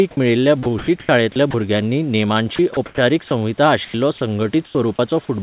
मेळिल्ल्या भौशीक शाळेंतल्या भुरग्यांनी नेमांची औपचारीक संहिता आशिल्लो संघटीत स्वरुपाचो फुटबॉल